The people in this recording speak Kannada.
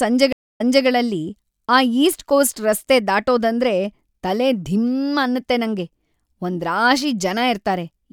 ಸಂಜೆಗಳಲ್ಲಿ ಆ ಈಸ್ಟ್‌ಕೋಸ್ಟ್ ರಸ್ತೆ ದಾಟೋದಂದ್ರೇ ತಲೆ ಧಿಂ ಅನ್ನತ್ತೆ ನಂಗೆ, ಒಂದ್ರಾಶಿ ಜನ ಇರ್ತಾರೆ,